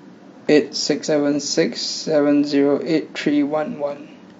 eight six seven six seven zero eight three one one